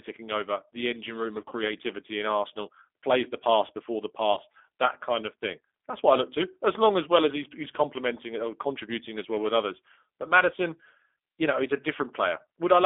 ticking over, the engine room of creativity in Arsenal, plays the pass before the pass, that kind of thing. That's what I look to, as long as well as he's, he's complementing or contributing as well with others. But Maddison, you know, he's a different player. Would I